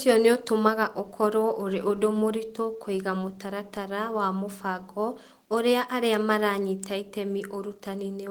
nĩ ũtũmaga ũkorũo ũrĩ ũndũ mũritũ kũiga mũtaratara wa mũbango ũrĩa arĩa maranyita itemi ũrutani-inĩ